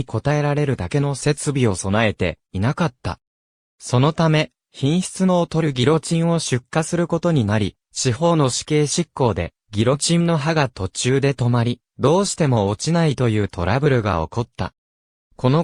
応えられるだけの設備を備えていなかった。そのため、品質の劣るギロチンを出荷することになり、地方の死刑執行でギロチンの刃が途中で止まり、どうしても落ちないというトラブルが起こった。この